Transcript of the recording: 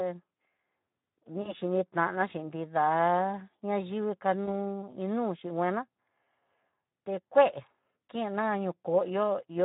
nixhinitana xhi nrida nayuka no'ó, hinoxhi ngueana te kuena teko